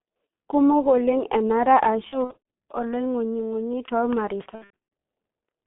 Kumok oleng' enare arashu oloing'unyung'unyi toormareita